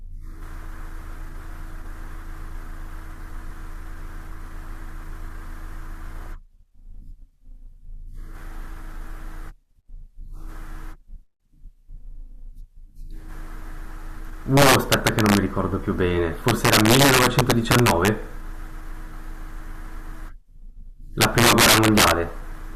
Uh, aspetta che non mi ricordo più bene. Forse era 1919, la prima guerra mondiale,